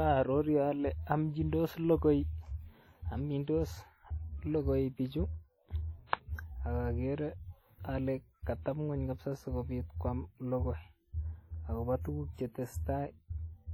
oororu ole omchindos logoi omchindos logoi pichu ok okere ole kateb ng'weny sikwam logoi agobo tuguk chetesetai